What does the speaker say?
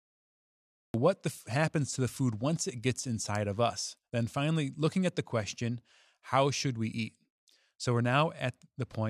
what the, happens to the food once it gets inside of us. Then finally, looking at the question how should we eat? So we're now at the point